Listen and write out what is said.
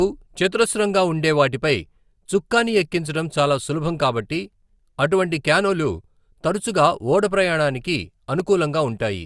చతురస్రంగా ఉండే వాటిపై చుక్కాని ఎక్కించడం చాలా సులభం కాబట్టి, అటువంటి క్యానోలు తరచుగా ఓడ ప్రయాణానికి అనుకూలంగా ఉంటాయి.